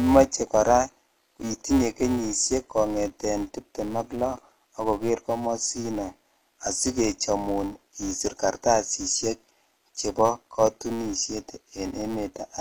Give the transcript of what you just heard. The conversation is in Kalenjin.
mache kora itinye kenyishiek kong'eten tiptem ak lo ak koker komasin o ,asikechamun isir kartasishek chepo katunisiet en emet